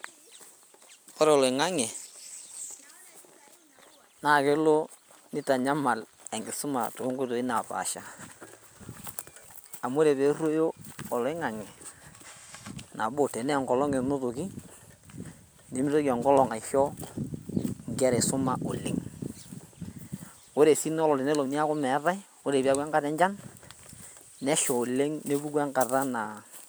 Ore oloing'ang'e naa kelo nitanyamal enkisuma tonkoitoi napaasha amu ore perruoyo oloing'ang'e nabo tenaa enkolong enotoki nimitoki enkolong aisho inkera isuma oleng ore sii ina olong tenelo niaku meetae ore piaku enkata enchan nesha oleng nepuku enkata naa